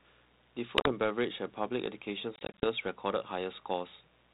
the food and beverage and public education sectors recorded higher scores